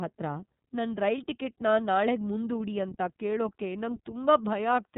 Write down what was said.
ಹತ್ರ ನನ್ ರೈಲ್ ಟಿಕೆಟ್‌ನ ನಾಳೆಗ್ ಮುಂದೂಡಿ ಅಂತ ಕೇಳೋಕ್ಕೆ ನಂಗ್ ತುಂಬಾ ಭಯ ಆಗ್ತಿದೆ.